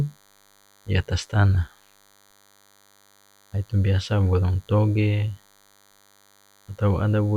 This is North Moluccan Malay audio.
diatas tanah ha itu biasa itu burung toge atau ada